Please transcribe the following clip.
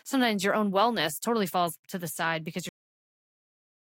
sometimes your own wellness totally falls to the side because you're